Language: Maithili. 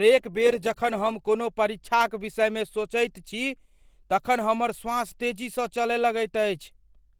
हरेक बेर जखन हम कोनो परीक्षाक विषयमे सोचैत छी तखन हमर श्वास तेजीसँ चलय लगैत अछि।